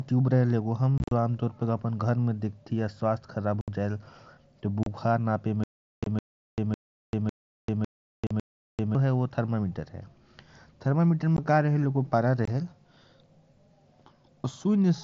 ट्यूब होती है, जिसे हम अपने घर में देख सकते हैं। घर में थर्मामीटर बुखार नापने प्रकार के थर्मामीटर होते हैं, जो स्थान के